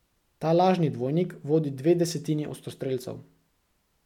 Ta lažni dvojnik vodi dve desetini ostrostrelcev.